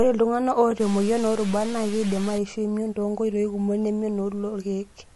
Ore iltungana oota emoyian orubat naa keidim aishu emion too nkoitoi kumok neme noolkeek.